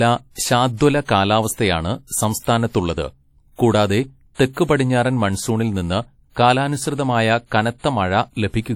ശാദ്വല കാലാവസ്ഥയാണ് സംസ്ഥാനത്തുള്ളത്, കൂടാതെ തെക്ക് പടിഞ്ഞാറൻ മൺസൂണിൽ നിന്ന് കാലാനുസൃതമായ കനത്ത മഴ ലഭിക്കുകയും